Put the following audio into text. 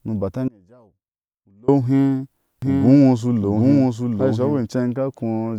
ni ubataŋe ohe, u góó iŋo u shui le ohé aha. shɔ shɔuk pe iceŋ a ka ko` a